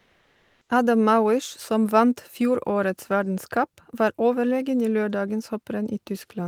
Adam Malysz, som vant fjorårets verdenscup, var overlegen i lørdagens hopprenn i Tyskland.